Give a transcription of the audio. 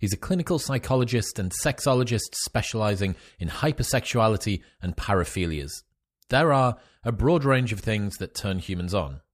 He's a clinical psychologist and sexologist specializing in hypersexuality and paraphilias. There are a broad range of things that turn humans on.